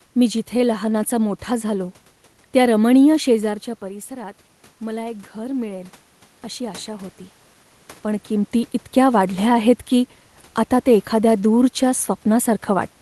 मी जिथे लहानाचा मोठा झालो त्या रमणीय शेजारच्या परिसरात मला एक घर मिळेल अशी आशा होती, पण किंमती इतक्या वाढल्या आहेत की आता ते एखाद्या दूरच्या स्वप्नासारखं